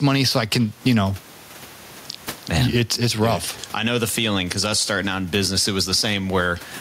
money so I can you know. Man. It's it's rough. Yeah. I know the feeling because us starting out in business, it was the same where